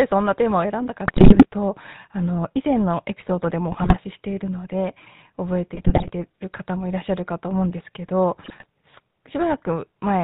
そんなテーマを選んだかっていうとあの以前のエピソードでもお話ししているので覚えていただいている方もいらっしゃるかと思うんですけどしばらく前